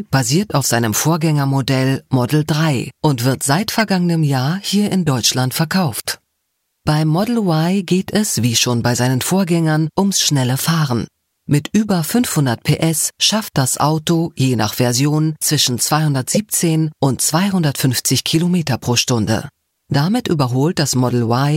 basiert auf seinem Vorgängermodell Model 3 und wird seit vergangenem Jahr hier in Deutschland verkauft. Beim Model Y geht es, wie schon bei seinen Vorgängern, ums schnelle Fahren. Mit über 500 PS schafft das Auto, je nach Version, zwischen 217 und 250 Kilometer pro Stunde. Damit überholt das Model Y